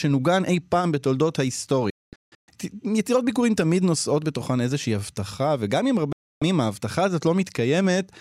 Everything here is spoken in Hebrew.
שנוגן אי פעם בתולדות ההיסטוריה? יצירות ביקורים תמיד נושאות בתוכן איזושהי הבטחה, וגם אם הרבה פעמים ההבטחה הזאת לא מתקיימת,